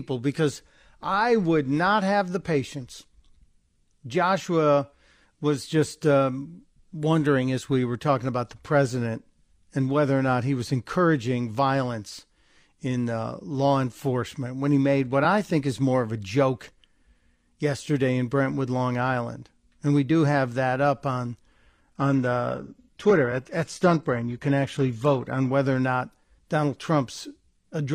because I would not have the patience. Joshua was just um, wondering as we were talking about the president and whether or not he was encouraging violence in uh, law enforcement when he made what I think is more of a joke yesterday in Brentwood, Long Island, and we do have that up on on the Twitter at, at StuntBrain. You can actually vote on whether or not Donald Trump's